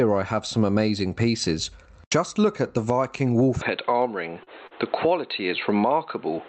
I have some amazing pieces. Just look at the Viking Wolf Arm Ring. The quality is remarkable.